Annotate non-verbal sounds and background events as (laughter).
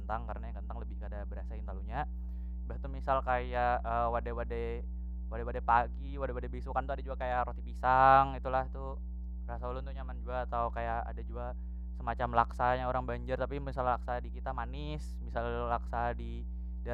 kentang karna yang kentang lebih kada berasa hintalu nya mbah tu misal kaya (hesitation) wadai- wadai wadai- wadai pagi wadai- wadai besukan tu ada jua kaya roti pisang ketu lah tu rasa ulun tu nyaman jua atau kaya ada jua semacam laksa nya orang banjar tapi misal laksa dikita manis misal laksa didaerah